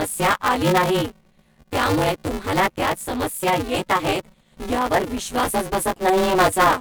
समस्या आली नाही, त्यामुळे तुम्हाला त्यात समस्या येत आहेत यावर विश्वासच बसत नाहीये माझा.